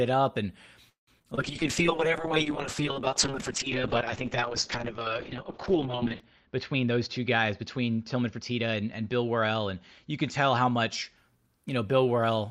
it up and look, you can feel whatever way you want to feel about Tillman Fertitta, but I think that was kind of a you know a cool moment between those two guys, between Tillman Fertitta and, and Bill Worrell, and you can tell how much you know Bill Worrell